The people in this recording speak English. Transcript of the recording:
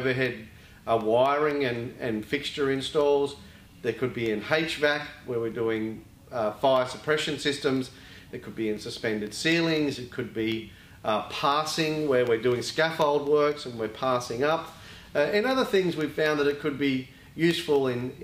overhead uh, wiring and, and fixture installs, there could be in HVAC where we're doing uh, fire suppression systems, it could be in suspended ceilings, it could be uh, passing where we're doing scaffold works and we're passing up. Uh, in other things, we've found that it could be useful in,